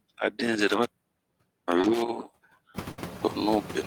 A din tonu binu.